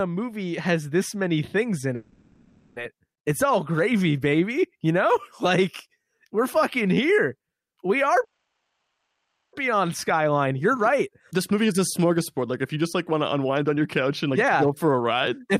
a movie has this many things in it, it's all gravy, baby, you know? Like we're fucking here we are beyond skyline. You're right. This movie is a smorgasbord. Like if you just like want to unwind on your couch and like yeah. go for a ride. If